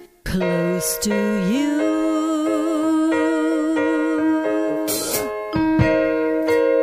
close to you.